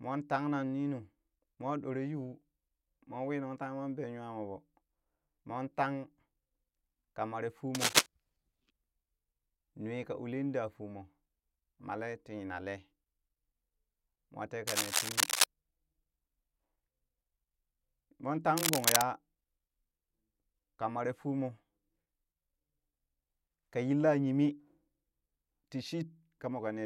moon tangna ninu mowa ɗore yuu moon wii nungtanghe moon ben nyamoo ɓoo moon tang ka mare fuumoo nui ka ulin da fuumoo malee ti yinalee moo taka nee tumii moon tangh gongyaa ka mare fuumoo ka yilla yimi ti shit ka moo ka nee